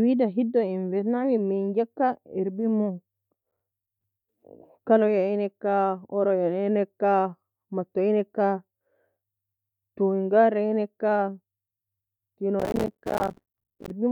wida hido in Vietnam in mnjeka erbimo kalo enka oro enka mata enka tawo en gar eka tino enka erbimo